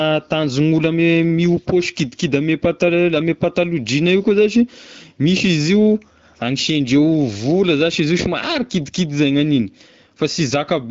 tanzon'olo ame io pôsy kidikidy ame patalo- ame pataloha jeans io koa zashy misy izy io agnisihindreo vola zashy izy io somary kidikidy zay ny haniny fa sy zaka be